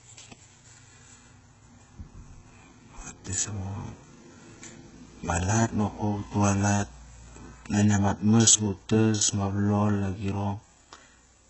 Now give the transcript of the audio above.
Ma lat nokop utualat, nani amat mas va utas, ma valol, agirong.